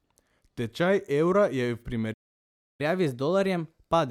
Tečaj evra je v primerjavi z dolarjem padel.